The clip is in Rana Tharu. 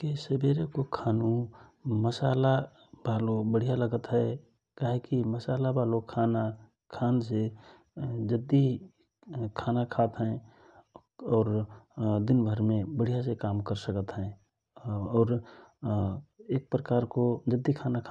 सवेरो को खानु मसाला बाढिया लागत हए । का हेकि मसाला बालो खाना जद्धि खाना खात हए । और दिन भरमे बढिया से काम कर सकत हए । और प्रकारको जद्धि खाना